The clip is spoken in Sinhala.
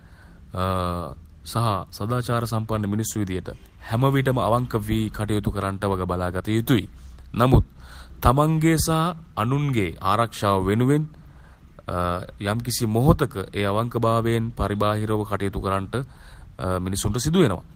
සහ සදාචාරසම්පන්න මිනිස්සු හැම විටම අවංක කටයුතු කරන්නට වග බලාගත යුතුයි. නමුත් තමන්ගේ සහ අනුනගේ ආරක්ෂාව වෙනුවෙන් යම් කිසි මොහොතක ඒ අවංකභාවයෙන් පරිබාහිරව කටයුතු කරන්නට මිනිසුන්ට සිදු වෙනවා.